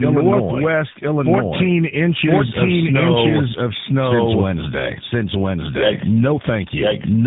in Northwest Illinois. 14 inches of snow since Wednesday. Yikes. No,